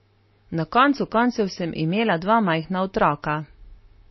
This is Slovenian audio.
Na koncu koncev sem imela dva majhna otroka.